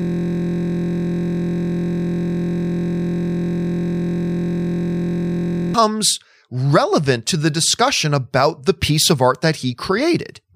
connection becomes relevant to the discussion about the piece of art that he created